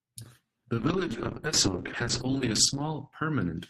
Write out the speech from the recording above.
The village of Essouk has only a small permanent